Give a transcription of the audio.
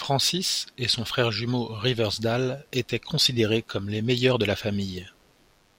Francis et son frère jumeau Riversdale étaient considérés comme les meilleurs de la famille.